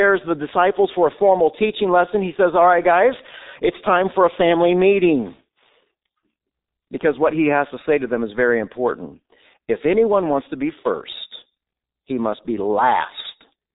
the disciples for a formal teaching lesson. He says, All right, guys, it's time for a family meeting. Because what he has to say to them is very important. If anyone wants to be first, he must be last